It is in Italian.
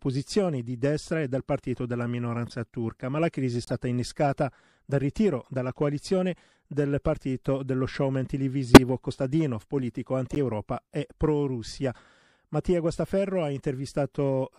dall'opposizione di destra e dal partito della minoranza turca, ma la crisi è stata innescata dal ritiro dalla coalizione del partito dello showman televisivo Kostadinov, politico anti-Europa e pro-Russia. Mattia Guastaferro ha intervistato